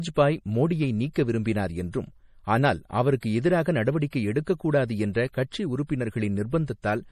வாஜ்பாய் மோடியை நீக்க விரும்பினார் என்றும் ஆனால் அவருக்கு எதிராக நடவடிக்கை எடுக்கக்கூடாது என்ற கட்சி உறுப்பினர்களின் நிர்ப்பந்தத்தால்